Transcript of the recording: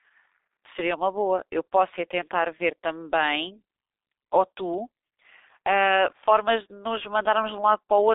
seria uma boa. Eu posso é tentar ver também, ou tu, ah, formas de nos mandarmos de um lado para o